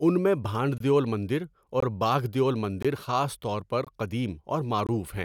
ان میں بھانڈ دیول مندر اور باگھ دیول مندر خاص طور پر قدیم اور معروف ہیں۔